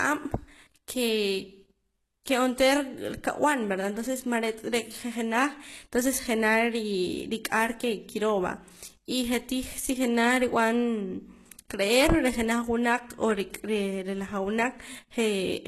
ke ke onteera qab'an verdad entonces mare'ta re'ka je' jenaj entonces jenaj rik'ar ke kiroo va y si je'tii si jenaj rib'an creer reh jenaj wunaq o ke reh la rijawunaq jee